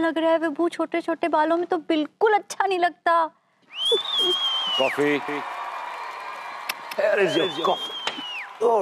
लग रहा है विभू छोटे छोटे बालों में तो बिल्कुल अच्छा नहीं लगता coffee Here is your coffee. All